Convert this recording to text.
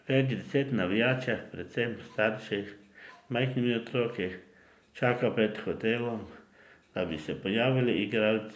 Več deset navijačev, predvsem starši z majhnimi otroki, čaka pred hotelom, da bi se pojavili igralci